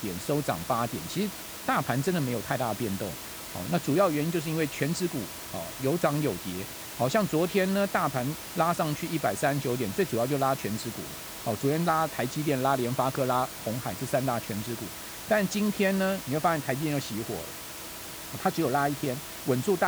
点，收涨八点。其实大盘真的没有太大变动。好，那主要原因就是因为全指股哦有涨有跌。好像昨天呢，大盘拉上去一百三十九点，最主要就拉全指股嘛。好，昨天拉台积电、拉联发科、拉红海这三大全指股。但今天呢，你会发现台积电又熄火了，它只有拉一天，稳住大